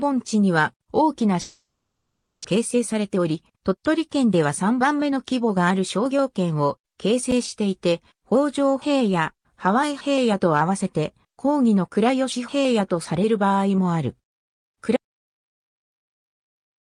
盆地には大きな形成されており、鳥取県では3番目の規模がある商業圏を形成していて、北条平野、ハワイ平野と合わせて、抗議の倉吉平野とされる場合もある。倉法